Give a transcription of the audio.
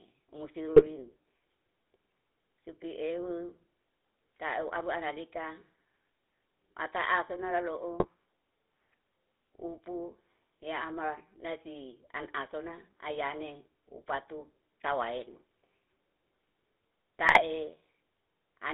usirurili, supi euw tau aru analika ata ahsona nalou upu yamar nasi an ahsona ayane upatu tawaen. Tae